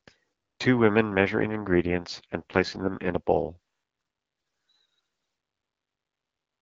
Two women measuring ingredients and placing them in a bowl.